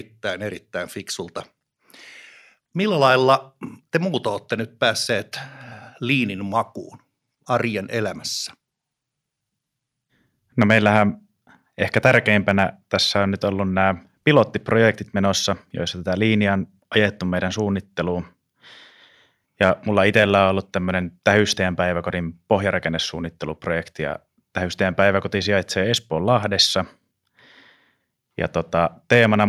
erittäin, erittäin fiksulta. Millä lailla te muuta olette nyt päässeet liinin makuun arjen elämässä? No meillähän ehkä tärkeimpänä tässä on nyt ollut nämä pilottiprojektit menossa, joissa tätä liinia on ajettu meidän suunnitteluun. Ja mulla itsellä on ollut tämmöinen tähysteen päiväkodin pohjarakennesuunnitteluprojekti ja tähysteen päiväkoti sijaitsee Espoon Lahdessa – ja tota, teemana